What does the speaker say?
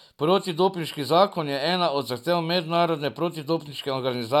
Protidopinški zakon je ena od zahtev Mednarodne protidopinške organizacije.